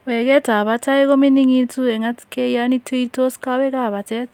Weketab batay ko mining'itu en atkay yon tuuytos kowekap batet.